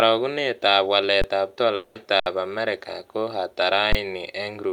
Karogenetap waletap tolaitap amerika ko ata raini eng'